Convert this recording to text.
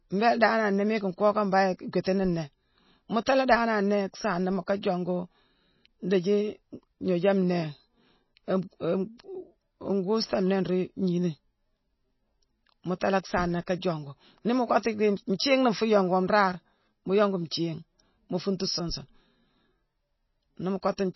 Mbééla danane nii mu yick nkookh kane mbangh igwiitini nnéé, mu taalé danane nnéé saana ka jongu ndiijii-gnoojame nnéé- am- am- wuu nkuusame nnéé nruu gniini, mu taala saana ka jongu. Nii mu kottu dii nthiigh na nfuu yongu, oo nraare, mu jongu nthiigh, mu fuuntu suun sune. Nii mu kottu